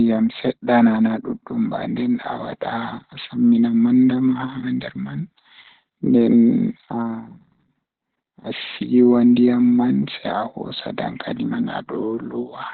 ɗum